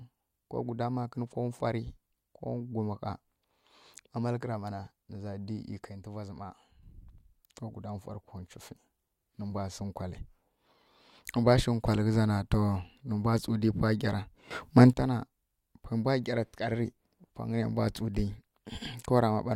ko guda makǝn ko fwari ko gumǝ ɦa ma malkǝra ˈmana nǝza di e kǝi ntǝva zi ˈma ko guda fwarǝ ko nchufi nǝ mbwa sǝ nkwali ma mbwa shi nkwalǝ ghǝza na to nǝ mbwa tsu di pwa ghyara ma nǝta na pwe mbwa gyara tǝgharǝ ri pwangǝ ne mbwa tsu di ko rama ɓa